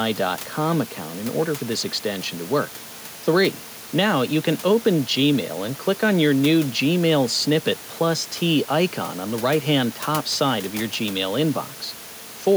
OpenAI.com account in order for this extension to work. 3. Now you can open Gmail and click on your new Gmail snippet plus T icon on the right hand top side of your Gmail inbox. 4.